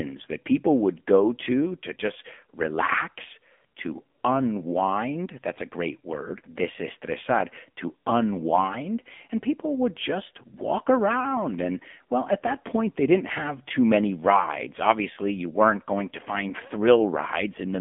that people would go to to just relax, to unwind. That's a great word, desestresar, to unwind. And people would just walk around. And, well, at that point, they didn't have too many rides. Obviously, you weren't going to find thrill rides in the